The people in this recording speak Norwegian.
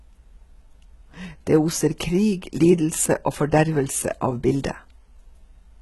Det oser krig, lidelse og fordervelse av bildet.